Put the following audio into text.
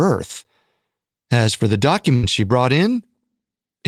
birth. As for the document she brought in,